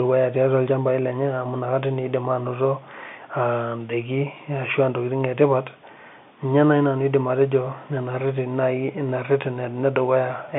dukuyaa tiatua ilshambaii lenye amu nakata naa idim anoto idaikin ashua ntokitin etipat, ninye naai nanu adim atejo irereteni naidim atipik